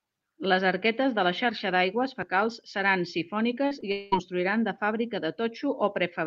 Les arquetes de la xarxa d'aigües fecals seran sifòniques i construiran de fàbrica de totxo o prefabricat.